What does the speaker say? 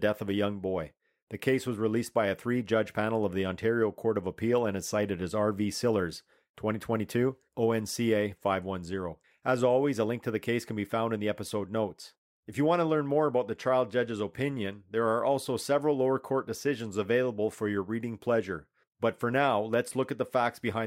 death of a young boy. The case was released by a three judge panel of the Ontario Court of Appeal and is cited as R.V. Sillars, 2022, ONCA 510. As always, a link to the case can be found in the episode notes. If you want to learn more about the trial judge's opinion, there are also several lower court decisions available for your reading pleasure. But for now, let's look at the facts behind